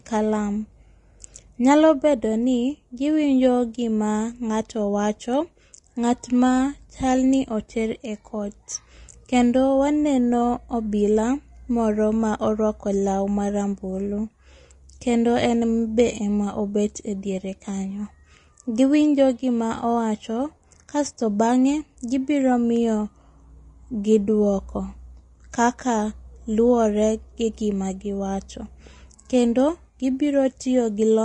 kalam, nyalo bedo ni giwinjo gima ng'ato wacho ,ng'at ma chalni oter e court kendo waneno obila moro ma orwako law ma rambulu, kendo en be ema obet diere kanyo. Giwinjo gima owacho kasto bang'e gibiro miyogi dwoko kaka luwore gi gima giwacho. Kendo gibiro tiyo gi